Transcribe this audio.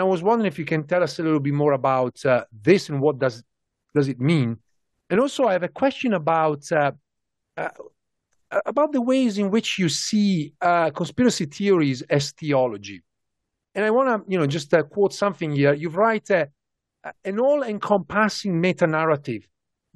I was wondering if you can tell us a little bit more about uh, this and what does does it mean. And also, I have a question about uh, uh, about the ways in which you see uh, conspiracy theories as theology. And I want to, you know, just uh, quote something here. You write uh, an all-encompassing meta-narrative,